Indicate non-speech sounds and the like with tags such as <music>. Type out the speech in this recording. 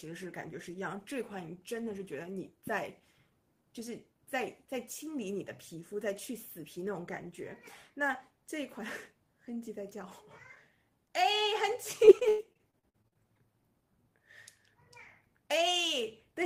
实是感觉是一样。这款你真的是觉得你在就是。在在清理你的皮肤，在去死皮那种感觉。那这款 <laughs> 亨吉在叫，哎，亨吉，哎，等